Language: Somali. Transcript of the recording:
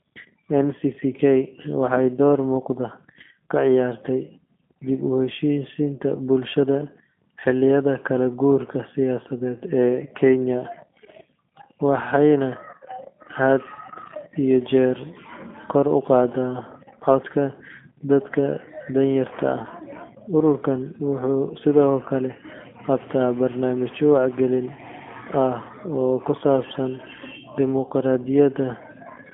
NCCK waxay door muuqda ka ciyaartay dib u heshiisiinta bulshada xilliyada kala guurka siyaasadeed ee Kenya, waxayna had iyo jeer kor u qaadaa codka dadka danyarta ah. Ururkan wuxuu sidoo kale qabtaa barnaamijyo wacyigelin ah oo ku saabsan dimuqraadiyadda,